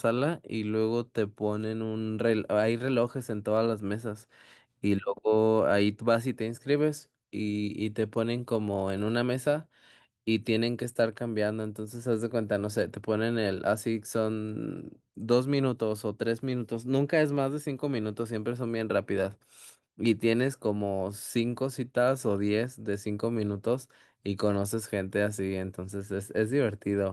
sala y luego te ponen un reloj... Hay relojes en todas las mesas y luego ahí tú vas y te inscribes y, y te ponen como en una mesa. y tienen que estar cambiando. Entonces, haz de cuenta, no sé, te ponen el, así son dos minutos o tres minutos. Nunca es más de cinco minutos, siempre son bien rápidas. Y tienes como cinco citas o diez de cinco minutos y conoces gente así. Entonces, es, es divertido.